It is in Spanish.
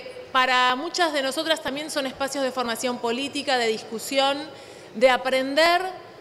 para muchas de nosotras también son espacios de formación política, de discusión, de aprender